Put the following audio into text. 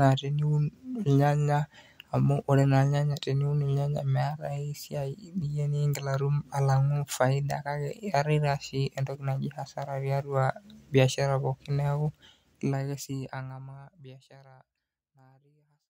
teniun irnyanya amu wore naa irnyanya teniun irnyanya meetai esiai sidai ningil atum alangu faida kake eetai taa sii entoki naji asara tiatua biashara pookin niaku ilake sii angamaa biashara natii